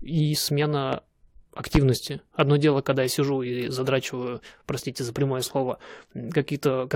И смена активности. Одно дело, когда я сижу и задрачиваю, простите за прямое слово, какие-то